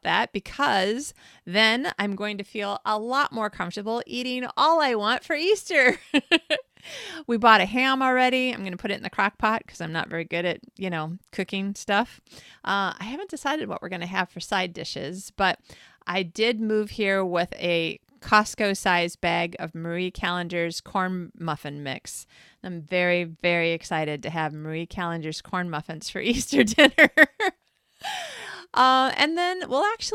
that because then I'm going to feel a lot more comfortable eating all I want for Easter. we bought a ham already. I'm going to put it in the crock pot because I'm not very good at, you know, cooking stuff. Uh, I haven't decided what we're going to have for side dishes, but I did move here with a Costco sized bag of Marie Callender's corn muffin mix. I'm very, very excited to have Marie Callender's corn muffins for Easter dinner. Uh, and then we'll actually